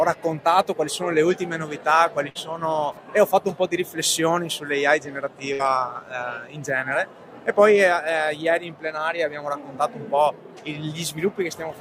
raccontato quali sono le ultime novità, quali sono... e ho fatto un po' di riflessioni sull'AI generativa eh, in genere e poi eh, eh, ieri in plenaria abbiamo raccontato un po' gli sviluppi che stiamo